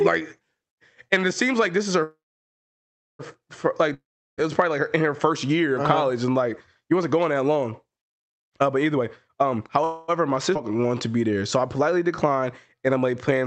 like and it seems like this is her like it was probably like her, in her first year of uh-huh. college and like he wasn't going that long uh, but either way um, however my sister dog wanted to be there so i politely declined and i made plans